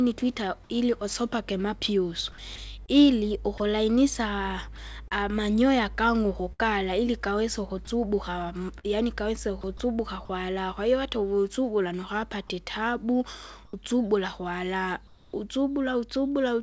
twita ili usopage mapyusu. Ili ukulainisa, amanyoya gang'uku gala ili kawese ukusubuka yaani kawese ukusubuka kwa raha, kwahiyo hata uvusugura nukapata itabu, usubula kwa raha. Usubula usubula